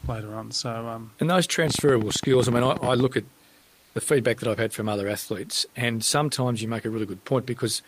later on. So, um, and those transferable skills. I mean, I, I look at the feedback that I've had from other athletes, and sometimes you make a really good point because